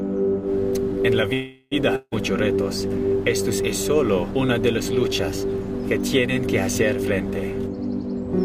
En la vida muchos retos. Esto es solo una de las luchas que tienen que hacer frente.